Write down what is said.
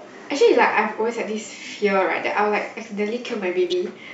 actually like I've always had this fear right that I'll like accidentally kill my baby